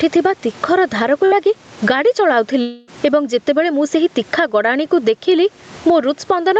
ଉଠିଥିବା ତିଖର ଧାରକୁ ଲାଗି ଗାଡ଼ି ଚଳାଉଥିଲେ, ଏବଂ ଯେତେବେଳେ ମୁଁ ସେହି ତିଖା ଗଡ଼ାଣିକୁ ଦେଖିଲି, ମୋ ହୃତ୍ସ୍ପନ୍ଦନ